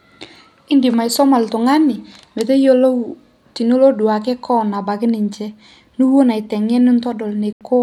Indim aisuma oltung'ani metayiolou tenitaduaki keon ebaiki ninche nipuo naa aiteng'en nintodol eniko